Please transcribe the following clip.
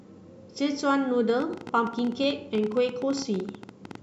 Szechuan noodle pumpkin cake and Kueh Kosui